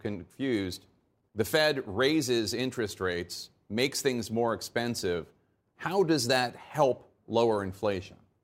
confused. The Fed raises interest rates, makes things more expensive. How does that help lower inflation?